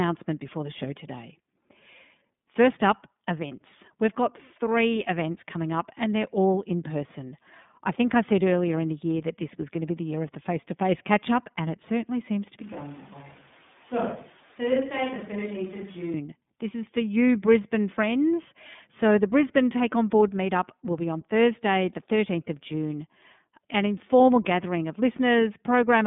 announcement before the show today. First up, events. We've got three events coming up, and they're all in person. I think I said earlier in the year that this was going to be the year of the face to face catch up, and it certainly seems to be going that way. So, Thursday, the 13th of June. This is for you, Brisbane friends. So, the Brisbane Take On Board meetup will be on Thursday, the 13th of June an informal gathering of listeners, program